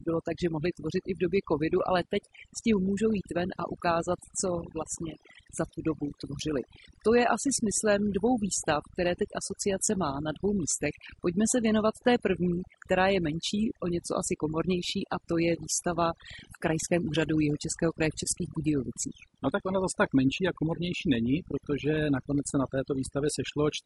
bylo tak, že mohli tvořit i v době covidu, ale teď s tím můžou jít ven a ukázat, co vlastně za tu dobu tvořili. To je asi smyslem dvou výstav, které teď asociace má na dvou místech. Pojďme se věnovat té první, která je menší, o něco asi komornější a to je výstava v Krajském úřadu jeho Českého kraje v Českých Budějovicích. No tak ona zase tak menší a komornější není, protože nakonec se na této výstavě sešlo